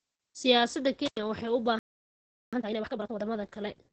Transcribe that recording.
Siyaasada Kenya waxay u baahan tahay inay wax ka barato wadamada kale.